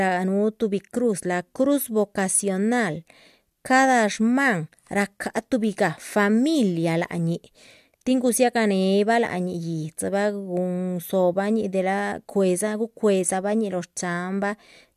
rah núhu tuhbi cruz láha cruz vocacional cada shmána rahcaha tuhbi gah familiar lác ñih, tin gudziáh gahnehbah. lac ñih yíhdzibah guhun dzóbañih delah cuedza gucuedzañih lóho shcháhanbah